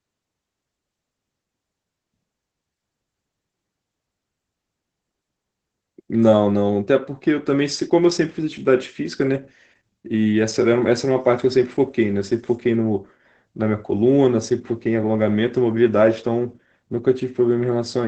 Não, não. Até porque eu também, se- como eu sempre fiz atividade física, né? E essa era, essa era uma parte que eu sempre foquei, né? Eu sempre foquei no, na minha coluna, sempre foquei em alongamento, mobilidade, então nunca tive problema em relação a